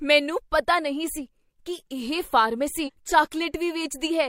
ਮੈਨੂੰ ਪਤਾ ਨਹੀਂ ਸੀ ਕੀ ਇਹ ਫਾਰਮੇਸੀ ਚਾਕਲੇਟ ਵੀ ਵੇਚਦੀ ਹੈ!